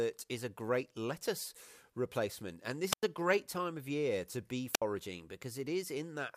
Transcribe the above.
that is a great lettuce replacement. And this a great time of year to be foraging because it is in that